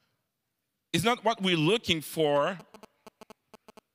it's not what we're looking for.